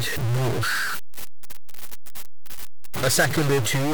gauche. A second or two